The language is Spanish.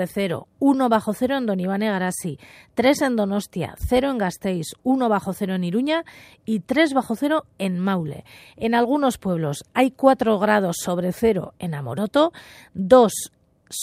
cero, uno bajo cero en Donibane Garasi. 3 en Donostia, 0 en Gasteiz, 1 bajo 0 en Iruña y 3 bajo 0 en Maule. En algunos pueblos hay 4 grados sobre 0 en Amoroto, 2